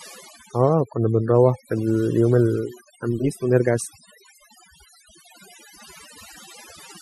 اه كنا بنروح في اليوم الخميس ونرجع السبت